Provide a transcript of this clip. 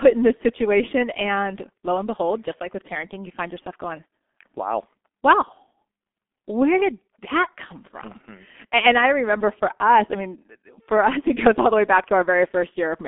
put in this situation. And lo and behold, just like with parenting, you find yourself going, wow. Wow. Where did that come from? Mm-hmm. And, and I remember for us, I mean, for us, it goes all the way back to our very first year of